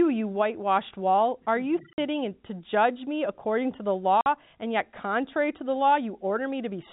you whitewashed wall. Are you sitting to judge me according to the law, and yet contrary to the law, you order me to be